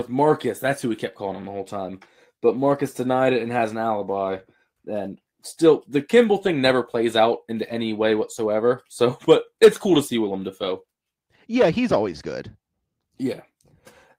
with Marcus. That's who we kept calling him the whole time. But Marcus denied it and has an alibi. And still, the Kimball thing never plays out into any way whatsoever. So, but it's cool to see Willem Dafoe. Yeah, he's always good. Yeah.